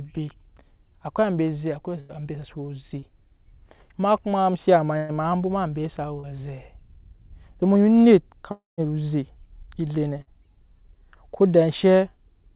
akwai ambe sa si we ambe aze, ema kuma emu so ya ma ne enna bwoma amba sa we ambe azee emu nyi anet ka oze ele ne ko daa enshɛ